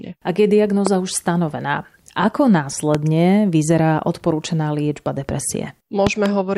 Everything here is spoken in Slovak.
Ak je diagnóza už stanovená, ako následne vyzerá odporúčaná liečba depresie? Môžeme hovoriť